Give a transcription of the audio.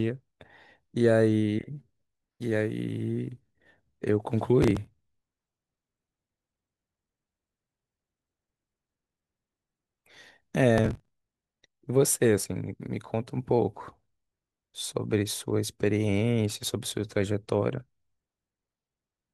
e aí e aí eu concluí. É, você assim, me me conta um pouco sobre sua experiência, sobre sua trajetória.